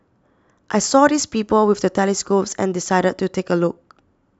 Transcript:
I saw these people with the telescopes and decided to take a look